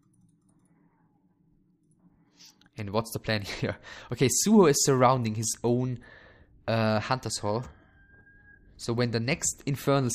And what's the plan here? Okay, Suho is surrounding his own uh, Hunter's Hall. So when the next Infernal is